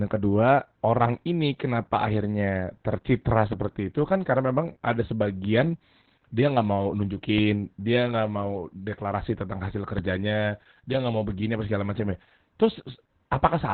yang kedua orang ini kenapa akhirnya tercitra seperti itu kan karena memang ada sebagian dia nggak mau nunjukin, dia nggak mau deklarasi tentang hasil kerjanya, dia nggak mau begini apa segala macam ya. Terus apakah